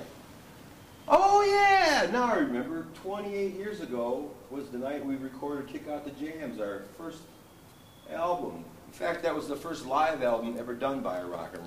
Oh, yeah! Now I remember. 28 years ago was the night we recorded Kick Out the Jams, our first album. In fact, that was the first live album ever done by a rock and